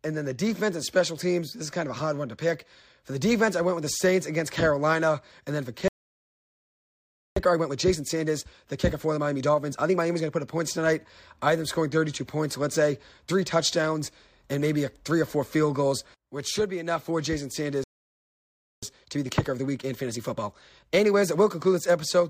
And then the defense and special teams, this is kind of a hard one to pick. For the defense, I went with the Saints against Carolina. And then for kicker, I went with Jason Sanders, the kicker for the Miami Dolphins. I think Miami's going to put up points tonight. I have them scoring 32 points, let's say three touchdowns and maybe a three or four field goals, which should be enough for Jason Sanders to be the kicker of the week in fantasy football. Anyways, that will conclude this episode.